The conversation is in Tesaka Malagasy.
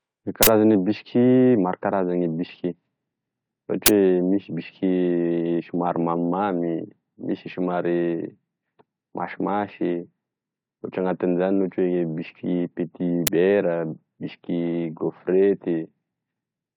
Karazagne bisky maro karaza gne bisky ohatry oe misy bisky somary mamimamy, misy somary masimasy ohatry anatin'zany ohatry oe bisky petibera, bisky gôfrety.